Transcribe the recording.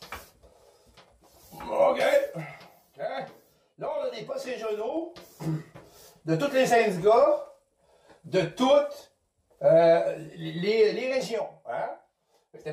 OK. OK. Là, on a des postes régionaux de tous les syndicats, de toutes euh, les, régions. Hein? C'est